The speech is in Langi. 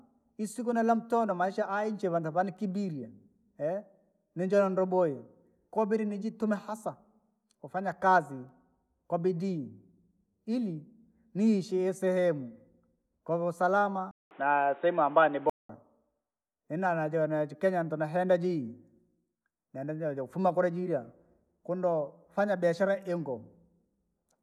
isiku ne lamutende maisha aya nchi vanikibiriye, ninjoole ndoboiya, koo bidii niitumie hasa, hufanya kazi, kwa bidi, ili, niishi sehemu, kwa usalama, na sehemu ambayo ni boara. Ina na jira naji kenya ndo nahenda jei, neenda joofuma kura jeinya, kundo, fanya biashara ya ingo,